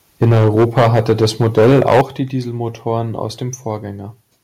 In Europa hatte das Modell auch die Dieselmotoren aus dem Vorgänger.